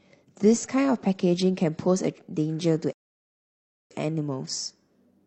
this kind of packaging can pose a danger to animals